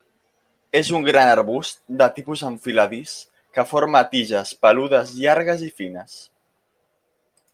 És un gran arbust de tipus enfiladís que forma tiges peludes, llargues i fines.